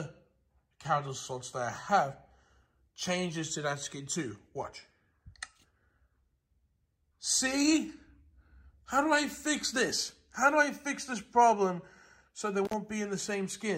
character slots that I have changes to that skin too. Watch. See? How do I fix this? How do I fix this problem so they won't be in the same skin?